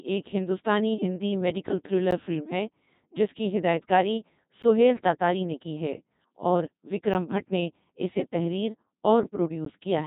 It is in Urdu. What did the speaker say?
ایک ہندوستانی ہندی میڈیکل تھرلر فلم ہے جس کی ہدایت کاری سہیل تاتاری نے کی ہے اور وکرم بھٹ نے اسے تحریر اور پروڈیوس کیا